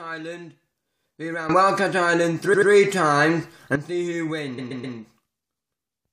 Island. We ran Wildcat Island three times and see who wins.